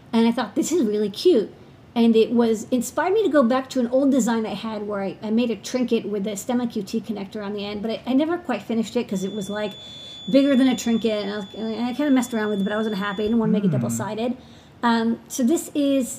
and I thought this is really cute and it was inspired me to go back to an old design I had where I, I made a trinket with a stemma QT connector on the end, but I, I never quite finished it because it was like bigger than a trinket, and I, I kind of messed around with it, but I wasn't happy. I didn't want to make mm. it hmm. double sided. Um, so this is